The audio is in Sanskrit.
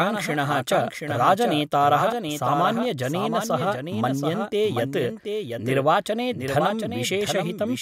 आकांक्षिणः च राजनेतारः सामान्यजनेन सह मन्यन्ते यत् निर्वाचने धनं